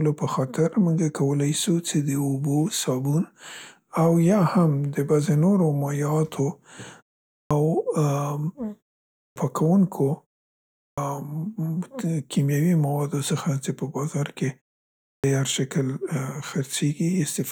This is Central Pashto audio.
په خاطر مونګه کولای سو څې د اوبو صابون او یا هم د بعضې نورو مایعاتو او ا، م، پاکونکو ام، ت، کیمیاوي موادو څخه څې په بازار کې په تیار شکل خرڅيګي استفاده